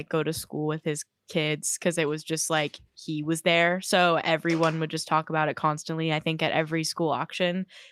go to school with his kids, because it was just like he was there, so everyone would just talk about it constantly. I think at every school auction,